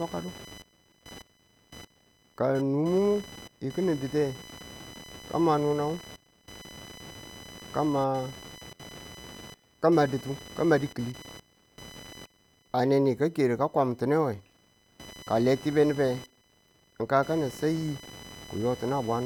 twakadu ka numu ki̱ni dutuye, ka ma dunang kama ka ma dutu ka madu ki̱li. Ane ni ka ke du ku kwamuntunuwe ka in letibe nubenge, kawure kanin sa yi ki̱yotono a wadu